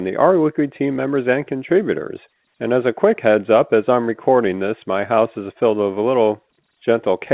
the R Weekly team members and contributors. And as a quick heads up, as I'm recording this, my house is filled with a little gentle